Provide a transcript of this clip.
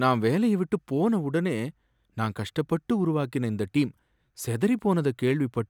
நான் வேலைய விட்டு போன உடனே, நான் கஷ்டப்பட்டு உருவாக்கின இந்த டீம் சிதறி போனத கேள்விப்பட்டு